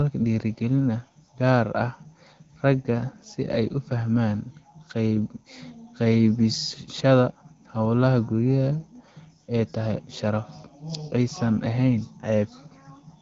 waxa dhiro gelinaya gar ah, raga si ay u fahman qeybis shada howlaha guryaha oo guryaha ay san aheyn